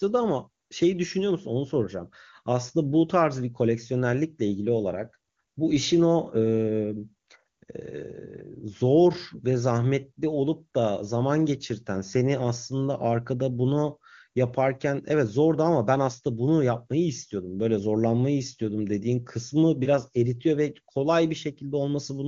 ama şeyi düşünüyor musun? Onu soracağım. Aslında bu tarz bir koleksiyonerlikle ilgili olarak bu işin o e, e, zor ve zahmetli olup da zaman geçirten seni aslında arkada bunu yaparken evet zordu ama ben aslında bunu yapmayı istiyordum. Böyle zorlanmayı istiyordum dediğin kısmı biraz eritiyor ve kolay bir şekilde olması bunu